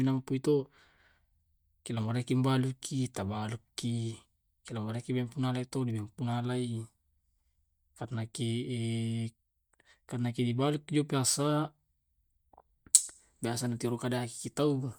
imamponai to, ki namoloraiki mbaluki, tabaluki. Kenamoloraiki bempunalai to bempunalai. Karna ki karena ki balik ki jo kobiasa biasa na tiroi kada hi tau